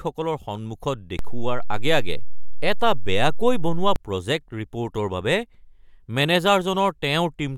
সন্মুখত দেখুওৱাৰ আগে আগে এটা বেয়াকৈ বনোৱা প্ৰজেক্ট ৰিপ'ৰ্টৰ বাবে মেনেজাৰজনৰ তেওঁৰ